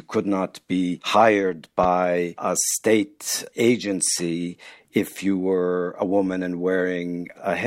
could not be hired by a state agency if you were a woman and wearing a